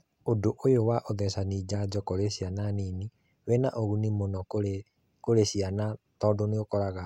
Ũndũ ũyũ wa ũthecani njanjo kũrĩ ciana nini wĩna ũgũni mũno kũrĩ ciana tondũ nĩ ũkoraga